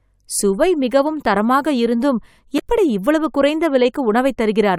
சுவை மிகவும் தரமாக இருந்தும் எப்படி இவ்வளவு குறைந்த விலைக்கு உணவைத் தருகிறார்கள்